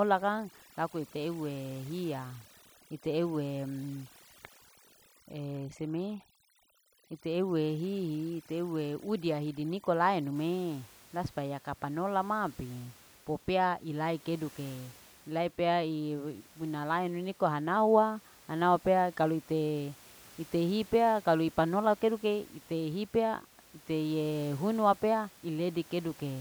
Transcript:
kang laku ite uwe heia ite euwe seme. ite euwe hihi. ite euwe udia niko lae nume la supaya kapanola mampe popea ilsi keduke. ilai pea hiniko hanawa. hanawa pea kalu ite. ite hipea kalu ipanola keduke ite hipea ite hunua pea iledi keduke.